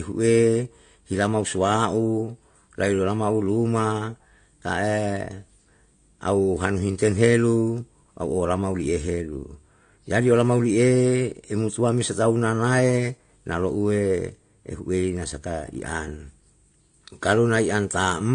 ehue ilama usuwa'u, lai ulama uluma, ta'e au hanhinten helu, au olama uliye helu. Jadi olama uli'e, emutuwam mesa tau anane na louwe ehuwei na saka i an. Kalu nai an tam,